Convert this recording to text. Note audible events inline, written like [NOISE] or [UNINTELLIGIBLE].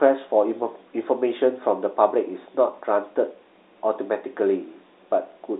request for [UNINTELLIGIBLE] information from the public is not granted automatically but would